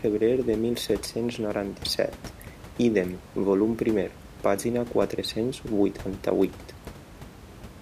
febrer de mil set-cents noranta-set, ídem, volum primer, pàgina quatre-cents vuitanta-vuit.